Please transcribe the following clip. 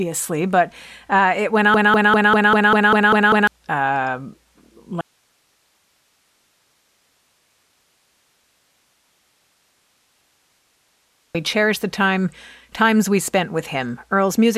obviously. But uh, it went on Um, like we cherish the time times we spent with him. Earl's music